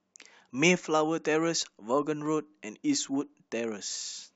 Mayflower Terrace Vaughan Road and Eastwood Terrace